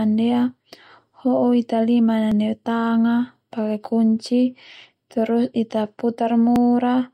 ndia ho'u Ita liman neu tang a pake kunci terus Ita putar mur